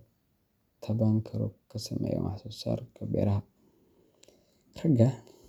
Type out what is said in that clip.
tabanko kasameeyan wax sosarkotha dadaka beeraha raga